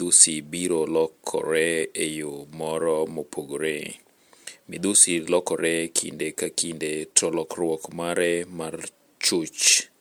midhusi biro lokore eyoo moro mopore. Midhusi lokore kinde ka kinde, to lokruok mare mar chuch